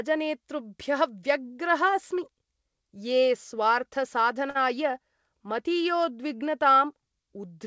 राजनेतृभ्यः व्यग्रः अस्मि, ये स्वार्थसाधनाय मतीयोद्विग्नताम्